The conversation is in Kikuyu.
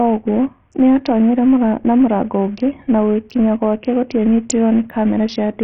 ũguo, nĩ aatoonyire na mũrango ũngĩ, na gũkinya gwake gũtianyitirwo nĩ kamera cia